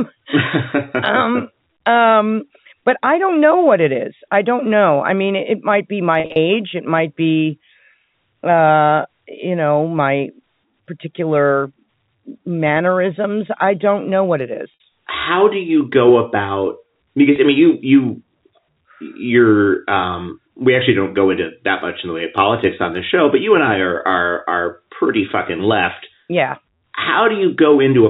them. um, um, but I don't know what it is. I don't know. I mean, it, it might be my age. It might be, uh, you know, my particular mannerisms. I don't know what it is. How do you go about? Because I mean, you you you um we actually don't go into that much in the way of politics on this show, but you and I are are are pretty fucking left. Yeah. How do you go into